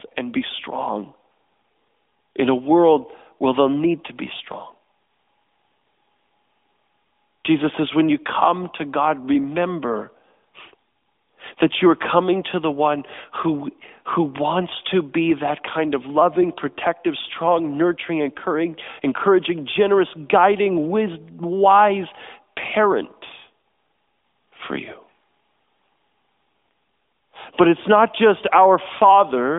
and be strong in a world where they'll need to be strong. Jesus says, when you come to God, remember that you are coming to the one who, who wants to be that kind of loving, protective, strong, nurturing, encouraging, encouraging generous, guiding, wise parent for you. But it's not just our Father,